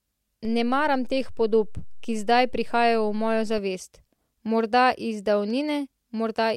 Ne maram teh podob, ki zdaj prihajajo v mojo zavest, morda iz davnine, morda